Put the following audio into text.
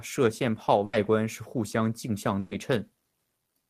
射线泡外观是互相镜像对称。